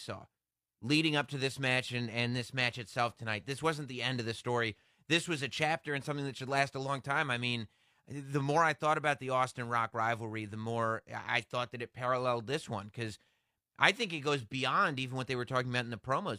saw leading up to this match and, and this match itself tonight. This wasn't the end of the story. This was a chapter and something that should last a long time. I mean, the more I thought about the Austin Rock rivalry, the more I thought that it paralleled this one because I think it goes beyond even what they were talking about in the promos.